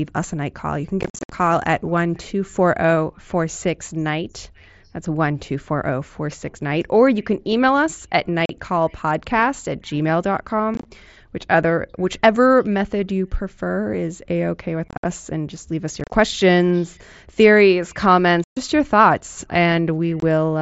leave us a night call, you can give us a call at one two four zero oh four six 46 night. That's one two four zero oh four six 46 night. Or you can email us at nightcallpodcast at gmail.com. Which other, whichever method you prefer is a okay with us. And just leave us your questions, theories, comments, just your thoughts, and we will